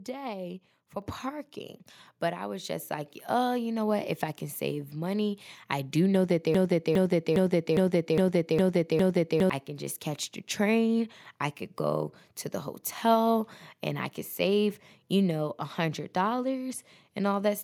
day for parking. But I was just like, oh, you know what? If I can save money, I do know that there I can just catch the train. I could go to the hotel and I could save, you know, a $100 and all that